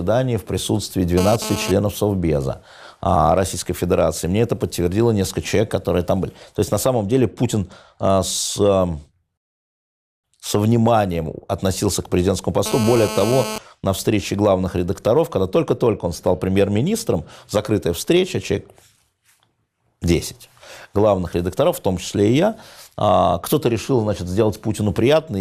заседании в присутствии 12 членов Совбеза а, Российской Федерации. Мне это подтвердило несколько человек, которые там были. То есть на самом деле Путин а, с а, со вниманием относился к президентскому посту. Более того, на встрече главных редакторов, когда только-только он стал премьер-министром, закрытая встреча, человек 10 главных редакторов, в том числе и я, а, кто-то решил, значит, сделать Путину приятно